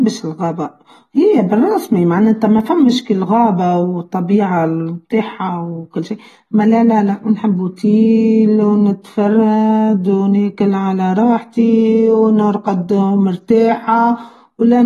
نحبش الغابه هى بالراسبي ماعناتا ما فمش كالغابه و طبيعه تاعها وكل شئ ما لا لا لا نحبوأوتييييل و نتفرد و ناكل على راحتي و نرقد مرتاحه ولا